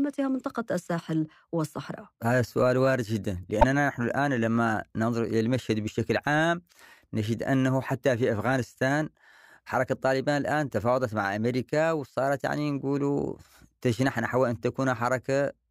منطقه الساحل والصحراء. هذا السؤال وارد جدا لاننا نحن الان لما ننظر الى المشهد بشكل عام نجد انه حتى في افغانستان حركة طالبان الآن تفاوضت مع أمريكا وصارت يعني نقولوا تجنح نحو أن تكون حركة